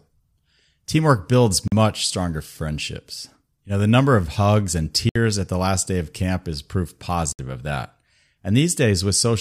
Teamwork builds much stronger friendships. You know, the number of hugs and tears at the last day of camp is proof positive of that. And these days, with social